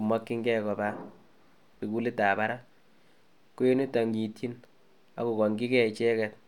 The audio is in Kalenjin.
komokingee koba sukuli ab barak ko en yutok konyityin akokingi gee icheket